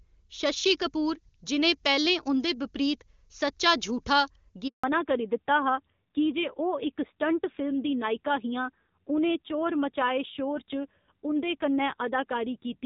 शशि कपूर, जि'नें पैह्‌लें उं'दे बिपरीत सच्चा झूठा गी म'ना करी दित्ता हा की जे ओह्‌‌ इक स्टंट फिल्म दी नायिका हियां, उ'नें चोर मचाए शोर च उं'दे कन्नै अदाकारी कीती